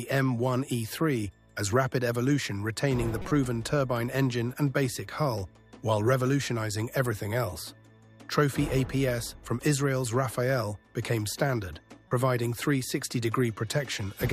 the M1E3 as rapid evolution retaining the proven turbine engine and basic hull, while revolutionizing everything else. Trophy APS from Israel's Rafael became standard, providing 360-degree protection